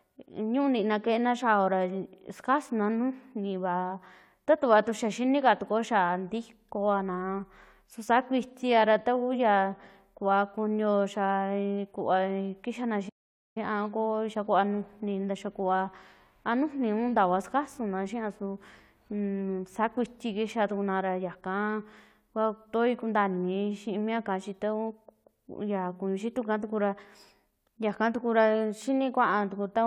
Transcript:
Ñuu nina keena xiaoo ra sukasuna nujuuniva, ta tuvaa tuu xaa xinikatuo xaa ntikooa naa suu saa kuitiara su ta ya kuu kuvaa kuinio saa kuva kixaana xiaa, o i'i xaa kuvaa nujuuni, ntaa xaa kuvaa a nujuuni a takua sakasunaa xiaa su nsaakuiti kixaana tukunara yaka kuya kutooi kuntaa inii ximii yaka, chi takuu kuuñu xiitu ika, yaka tukura, xini kuaa tuku ta kuu